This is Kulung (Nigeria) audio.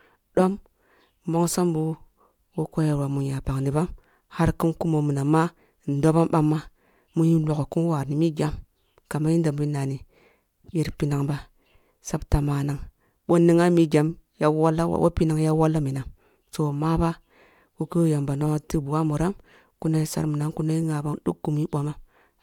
dom mbongsam boh who koyiwa mu nya pagnoobam hark un kumo musin ma ndobam bamma un logho kun wari mi gyam kaman yanda mun aani inyar pinang ba tsabte manangg, boh in igam mi gyam wo pinancy ya wolloh minoh, toh maba boh kareh yamba nonoh tigh bugu a muram kuma sar minan kur logh ngabam duk gumu in bo moh